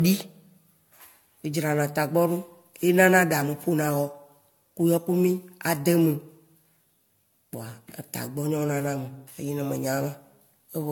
eɖrana ɖa gbɔ vi enana ɖa mé fo na wɔ ku- yɔkumi a démè. Kpoa tagbɔ nɔna na amé. Eyi né mé nyã, ye wã